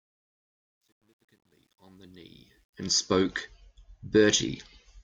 He tapped me significantly on the knee and spoke: "Bertie."